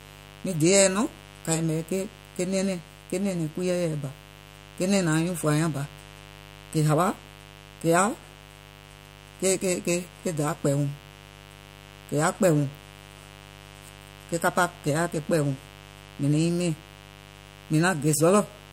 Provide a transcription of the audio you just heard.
miŋ deè yɛɛ nɔŋ kà yɛ̀mɛ̀ kà yɛ̀mɛ̀ ke nɛ̀ɛ̀nɛ̀ŋ kui yɛɛ̀ yɛ bà, ke nɛ̀ɛ̀ŋ nyuùŋ fùà nyaŋ bà kè hawa kè yaà ke ke ke ke daàà kpɛ̀ùŋ, kè yaȧ kpɛ̀ùŋ, ke kapàa kè yaà ke kpɛ̀ùŋ mìŋ naŋ nyiŋ mɛɛ̀ŋ, mìŋ naŋ gè zɔlɔ̀